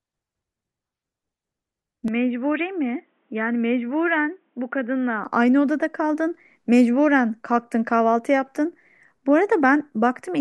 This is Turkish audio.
Mecburi mi? Yani mecburen bu kadınla aynı odada kaldın. Mecburen kalktın kahvaltı yaptın. Bu arada ben baktım